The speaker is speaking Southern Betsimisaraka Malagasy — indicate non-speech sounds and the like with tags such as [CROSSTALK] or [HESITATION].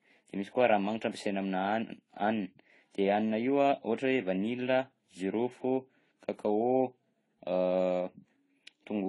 de misy ranomagnitra ampiasaina aminà hania- hanina, de hanina io a ohatra hoe vanila, jirofo, caca, [HESITATION]